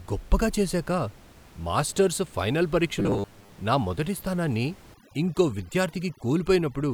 గొప్పగా చేసాక masters final పరీక్షలో నా మొదటి స్థానాన్ని ఇంకో విద్యార్థికి కోల్పోయినప్పుడు